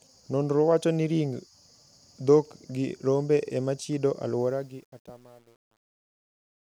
Nonro wacho ni ring dhok gi rombe emachido aluora gi atamalo maduong`.